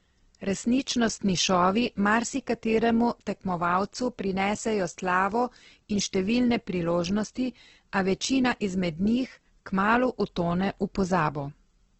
Resničnostni šovi marsikateremu tekmovalcu prinesejo slavo in številne priložnosti, a večina izmed njih kmalu utone v pozabo.